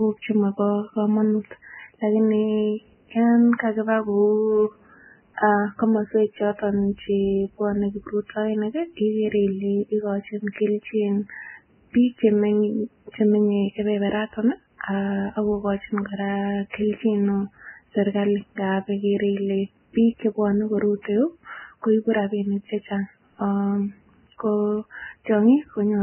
che mobo komonut. Lakini yon kakiba kou komoswek choto che bwone kiprutoinik igere ile igochin kelchin biik che menye kebebarato ak kogochin kora kelchin serkalit ngab igere ile biik che bwone koruteu ireyu koibu rabinik chechang. Ko tiong'ik konyolu